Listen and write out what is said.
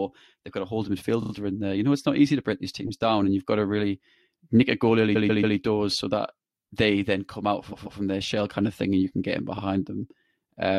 or they've got a holding midfielder in there. You know, it's not easy to break these teams down, and you've got to really nick a goal early doors so that they then come out from their shell kind of thing and you can get in behind them.